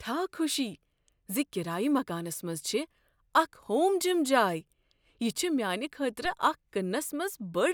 خوشی زِ کرایہ مکانس منٛز چھےٚ اکھ ہوم جم جاے، یہ چھ میٛانہ خٲطرٕ اکھ کننس منز بٔڈ